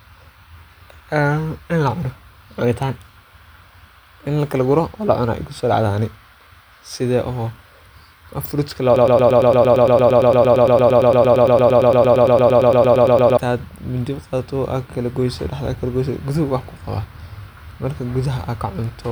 Een cunitaan iin lakala guuro oo la cuno aya igu sodacde ,sida oo frutka lo inaad miidi uqadato aad kalagos dahdaa aad kugalagoso gudaha uu wax kuqawa ,marka gudahaa aad kacunto